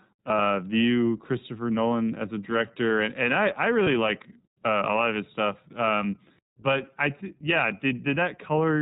uh, view Christopher Nolan as a director, and and I I really like uh, a lot of his stuff. Um, but I th- yeah, did did that color